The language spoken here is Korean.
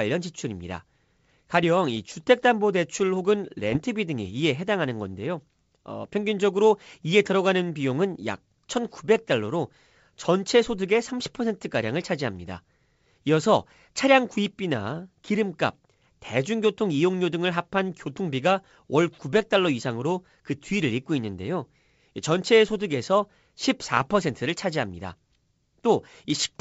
관련 지출입니다. 가령 이 주택담보대출 혹은 렌트비 등이 이에 해당하는 건데요. 어, 평균적으로 이에 들어가는 비용은 약 1,900달러로 전체 소득의 30%가량을 차지합니다. 이어서 차량 구입비나 기름값, 대중교통 이용료 등을 합한 교통비가 월 900달러 이상으로 그 뒤를 잇고 있는데요. 전체 소득에서 14%를 차지합니다. 또 이 식품